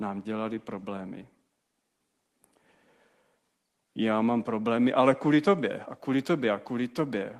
nám dělali problémy. Já mám problémy, ale kvůli tobě, a kvůli tobě, a kvůli tobě,